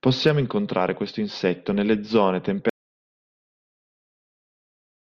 Possiamo incontrare questo insetto nelle zone temperate